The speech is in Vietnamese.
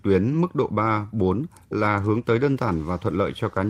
tuyến mức độ 3, 4 là hướng tới đơn giản và thuận lợi cho cá